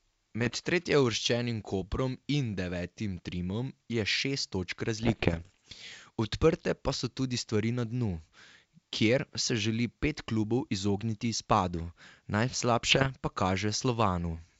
Med tretjeuvrščenim Koprom in devetim Trimom je šest točk razlike, odprte pa so tudi stvari na dnu, kjer se želi pet klubov izogniti izpadu, najslabše pa kaže Slovanu.